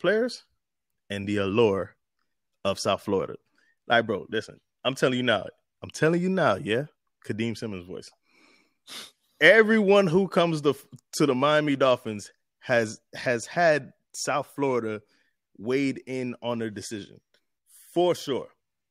players and the allure of South Florida. Like, bro, listen, I'm telling you now, I'm telling you now, yeah. Kadeem Simmons' voice. Everyone who comes to to the Miami Dolphins has has had South Florida weighed in on their decision for sure.